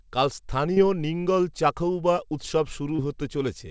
কাল স্থানীয় নিঙ্গল চাখউবা উত্সব শুরু হতে চলেছে